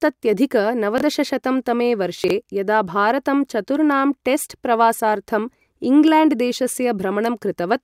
नवसप्तत्यधिक नवदशशतं तमे वर्षे यदा भारतं चतुर्णां टेस्ट् प्रवासार्थम् इङ्ग्लेण्ड् देशस्य भ्रमणं कृतवत्,